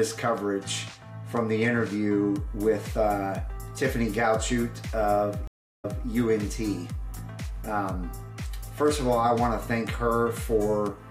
this coverage from the interview with uh, Tiffany Galchutt of UNT. Um, first of all, I want to thank her for